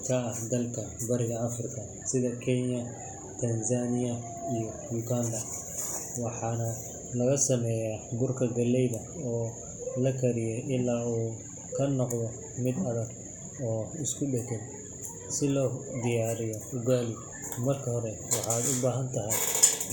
ka ah dalalka Bariga Afrika sida Kenya, Tanzania iyo Uganda, waxaana laga sameeyaa burka galleyda oo la kariyo ilaa uu ka noqdo mid adag oo isku dheggan. Si loo diyaariyo ugali, marka hore waxaad u baahan tahay